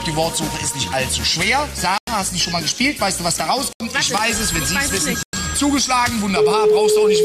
die Wortsuche ist nicht allzu schwer. Sarah, hast du schon mal gespielt? Weißt du, was da rauskommt? ich weiß es, wenn Sie es wissen. Nicht. Zugeschlagen, wunderbar, brauchst du auch nicht